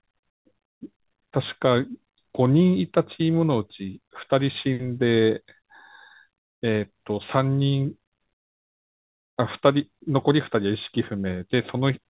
確か5人いたチームのうち2人死んで、えっと、3人、あ、2人、残り2人は意識不明で、その